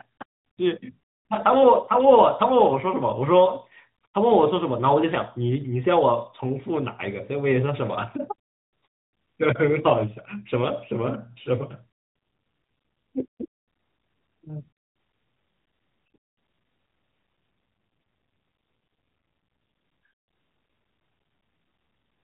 就是他他问我他问我他问我我说什么，我说他问我说什么，然后我就想你你是要我重复哪一个，所以我也说什么，就很好笑，什么什么什么。